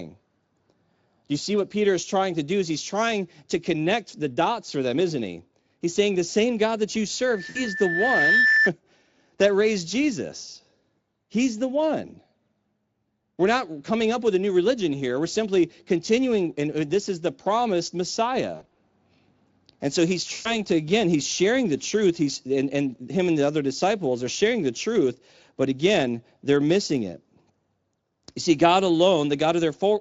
You see what Peter is trying to do is he's trying to connect the dots for them, isn't he? He's saying the same God that you serve, he is the one that raised Jesus. He's the one. We're not coming up with a new religion here. We're simply continuing, and uh, this is the promised Messiah. And so he's trying to, again, he's sharing the truth. He's, and, and him and the other disciples are sharing the truth, but again, they're missing it. You see, God alone, the God of their